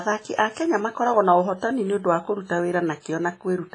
Athaki a Kenya makoragwo na ũhootani nĩ ũndũ wa kũruta wĩra na kĩyo na